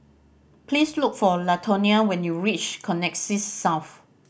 please look for Latonia when you reach Connexis South